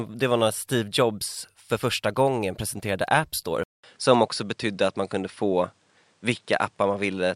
det var när Steve Jobs för första gången presenterade App Store som också betydde att man kunde få vilka appar man ville